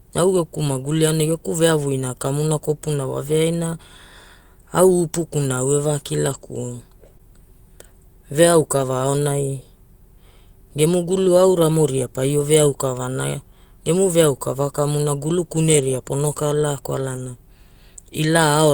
Au geku maguli aonai geku ve avuina kamuna kopuna wa eveaina, au upukuna au e vakilakuo, ve aukava aonai gemu gulu auramo ria paio ve aukava na gemu ve aukava kamuna gulu kune ria pono kalaa kwalana ila aora